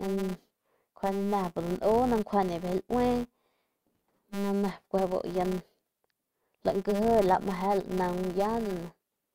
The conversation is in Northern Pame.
y njuande nep danu ni ya bijiy laue ya nep lankiji lameje lanaung